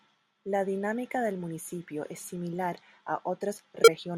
La dinámica del municipio es similar a otras regiones